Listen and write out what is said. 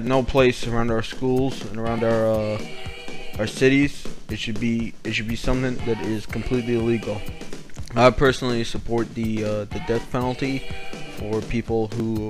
no place around our schools and around our uh, our cities. It should be it should be something that is completely illegal. I personally support the uh, the death penalty for people who